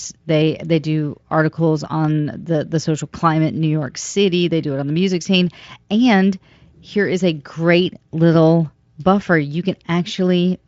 they they do articles on the the social climate in New York City they do it on the music scene and here is a great little buffer, you can actually